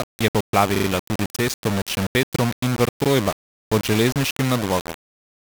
je poplavila tudi cesto med Šempetrom in Vrtojba pod železniškim nadvozom.